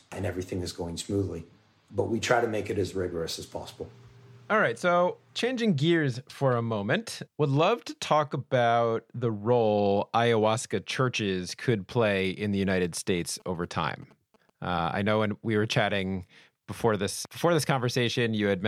and everything is going smoothly. But we try to make it as rigorous as possible. All right, so changing gears for a moment, would love to talk about the role ayahuasca churches could play in the United States over time. Uh, I know when we were chatting before this before this conversation, you had